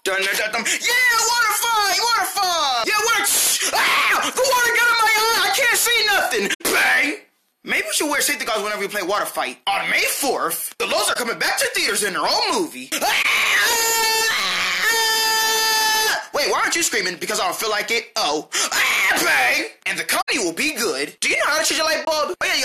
Dun, dun, dun, dun. Yeah, water fight, water fight. Yeah, water. Ah, the water got in my eye. I can't see nothing. Bang. Maybe we should wear safety goggles whenever we play Water Fight. On May 4th, the Lodes are coming back to theaters in their own movie. Ah, ah. Wait, why aren't you screaming? Because I don't feel like it. Oh. Ah, bang! And the comedy will be good. Do you know how to change your light bulb? Oh